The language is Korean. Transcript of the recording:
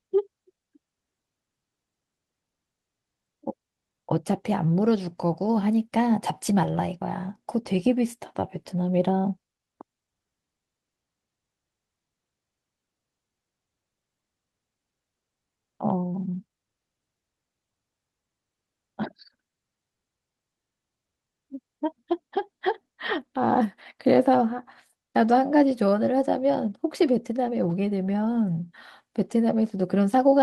어, 어차피 안 물어줄 거고 하니까 잡지 말라 이거야. 그거 되게 비슷하다, 베트남이랑. 어, 아, 그래서 하- 나도 한 가지 조언을 하자면, 혹시 베트남에 오게 되면, 베트남에서도 그런 사고가